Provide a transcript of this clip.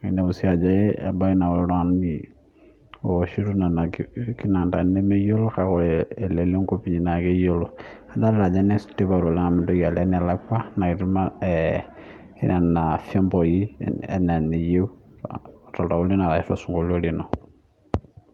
Ebaiki sii naa ore ilo tungani ooshito nena kinantani neyiolo oleng. Imintoki alo enelakua naa itum nena vyomboi tenetaana ana eniyie to sinkolio lino